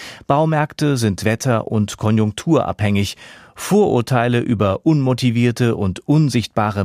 Baumärkte sind wetter- und konjunkturabhängig. Vorurteile über unmotivierte und unsichtbare